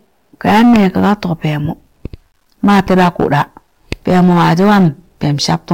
ka yaan nẹẹzị kaga to pẹẹmọ waam pẹẹm sabtụn